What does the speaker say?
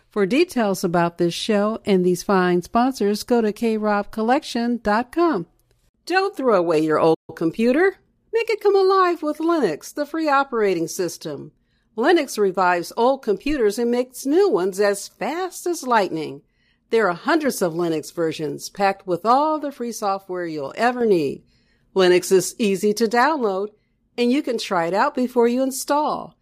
For details about this show and these fine sponsors, go to krobcollection.com. Don't throw away your old computer. Make it come alive with Linux, the free operating system. Linux revives old computers and makes new ones as fast as lightning. There are hundreds of Linux versions packed with all the free software you'll ever need. Linux is easy to download and you can try it out before you install.